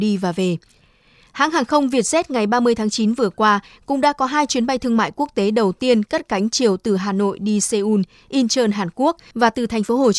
đi và về. Hãng hàng không Vietjet ngày 30 tháng 9 vừa qua cũng đã có hai chuyến bay thương mại quốc tế đầu tiên cất cánh chiều từ Hà Nội đi Seoul, Incheon, Hàn Quốc và từ thành phố Hồ